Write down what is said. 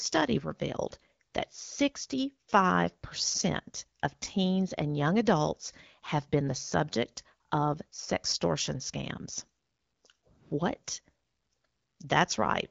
study revealed that 65% of teens and young adults have been the subject of sextortion scams. What? That's right.